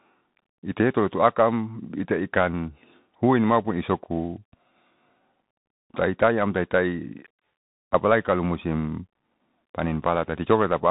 itae lotuakam itaikan huinmaupuisoko laitayam taitai. apalai kalo musim panen pala tati coklat tapaam